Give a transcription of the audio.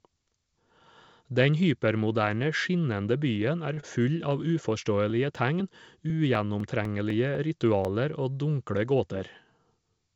Den hypermoderne, skinnende byen er full av uforståelige tegn, ugjennomtrengelige ritualer og dunkle gåter.